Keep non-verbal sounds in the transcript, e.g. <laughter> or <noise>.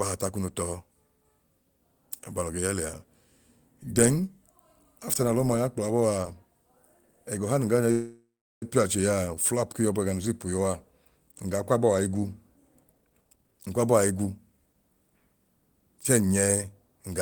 alẹ jẹnjinu kpogba then after na alọma yaaẹẹ akw'utepu kuwọ ichọọ ọchẹ naa g'ikaki lọọ a <hesitation> then alọ ya lẹa kplaa akwu length'i a imia akwọi fold